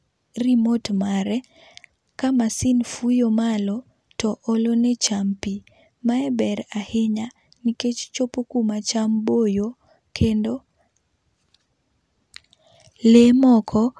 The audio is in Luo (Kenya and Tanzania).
remote mare ka masin fuyo malo to olo ne cham pi ma ber ahinya nikech chopo ku ma cham boyo kendo lee moko